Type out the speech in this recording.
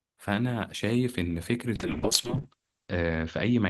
فأنا شايف إن فكرة البصمة آه، في أي